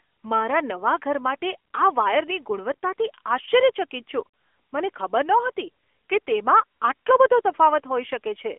મારા નવા ઘર માટે આ વાયરની ગુણવત્તાથી આશ્ચર્યચકિત છું. મને ખબર નહોતી કે તેમાં આટલો બધો તફાવત હોઈ શકે છે!